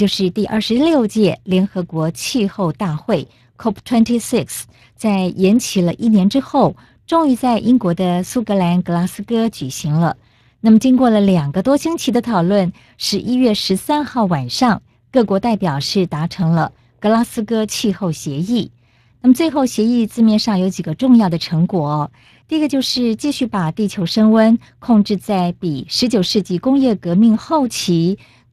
就是第二十六届联合国气候大会 （COP26） 在延期了一年之后，终于在英国的苏格兰格拉斯哥举行了。那么，经过了两个多星期的讨论，十一月十三号晚上，各国代表是达成了。格拉斯哥气候协议，那么最后协议字面上有几个重要的成果。第一个就是继续把地球升温控制在比十九世纪工业革命后期